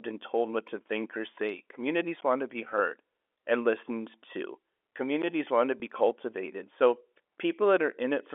and told what to think or say. Communities want to be heard and listened to, communities want to be cultivated. So people that are in it for